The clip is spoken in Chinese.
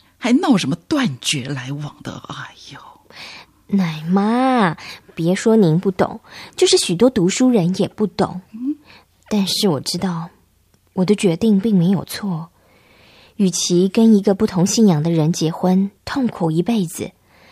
还闹什么断绝来往的？哎呦，奶妈，别说您不懂，就是许多读书人也不懂。但是我知道，我的决定并没有错。与其跟一个不同信仰的人结婚，痛苦一辈子，